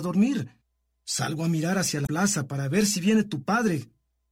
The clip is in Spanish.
dormir. Salgo a mirar hacia plaza para ver si viene tu padre,